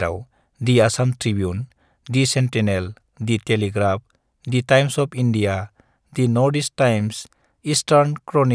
the Assam Tribune, the Sentinel, the Telegraph, the Times of India, the North East Times, eastern